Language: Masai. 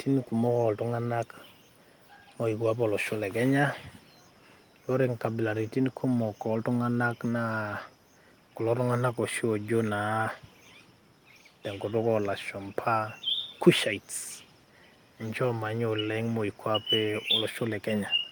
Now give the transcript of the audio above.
kumok oltung'anak moikwape olosho le Kenya, ore inkabilaritin kumok oltung'anak naa, kulo tung'anak oshi ojo naa tenkutuk olashumpa cushites ,ninche omanya oleng' moikwape olosho le Kenya.